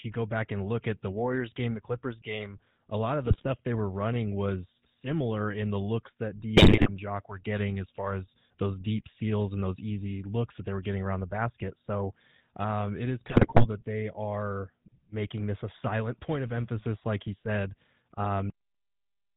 you go back and look at the Warriors game, the Clippers game, a lot of the stuff they were running was similar in the looks that DA and Jock were getting as far as those deep seals and those easy looks that they were getting around the basket. So um, it is kind of cool that they are making this a silent point of emphasis, like he said, um,